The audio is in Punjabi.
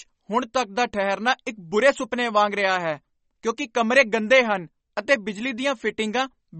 ਹੁਣ ਤੱਕ ਦਾ ਠਹਿਰਨਾ ਇੱਕ ਬੁਰੇ ਸੁਪਨੇ ਵਾਂਗ ਰਿਹਾ ਹੈ ਕਿਉਂਕਿ ਕਮਰੇ ਗੰਦੇ ਹਨ ਅਤੇ ਬਿਜਲੀ ਦੀਆਂ ਫਿਟਿੰਗਾਂ